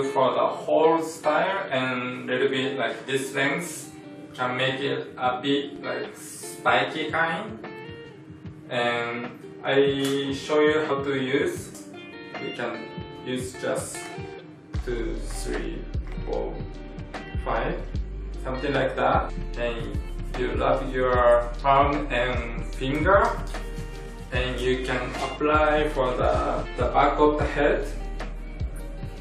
for the whole style and little bit like this length can make it a bit like spiky kind. And I show you how to use. You can use just two, three, four something like that. And you rub your palm and finger and you can apply for the, the back of the head